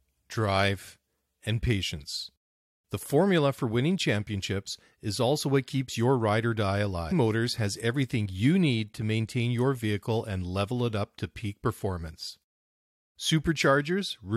drive, and patience. The formula for winning championships is also what keeps your ride or die alive. Motors has everything you need to maintain your vehicle and level it up to peak performance superchargers,